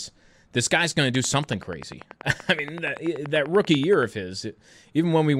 this guy's going to do something crazy. I mean, that, eh, that, rookie year of his, even when we